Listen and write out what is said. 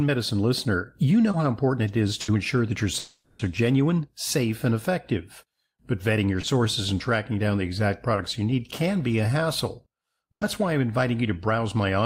medicine listener, you know how important it is to ensure that your are genuine, safe, and effective. But vetting your sources and tracking down the exact products you need can be a hassle. That's why I'm inviting you to browse my